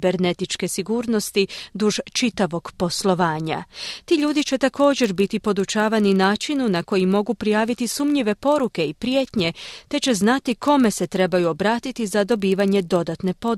kibernetičke sigurnosti duž čitavog poslovanja. Ti ljudi će također biti podučavani načinu na koji mogu prijaviti sumnjive poruke i prijetnje, te će znati kome se trebaju obratiti za dobivanje dodatne